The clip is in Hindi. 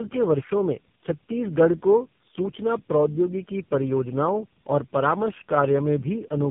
के वर्षों में, छत्तीसगढ़ को सूचना प्रौद्योगिकी परियोजनाओं और परामर्श कार्य में भी